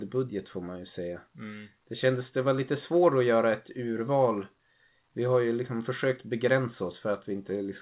budget får man ju säga. Mm. Det kändes, det var lite svårt att göra ett urval. Vi har ju liksom försökt begränsa oss för att vi inte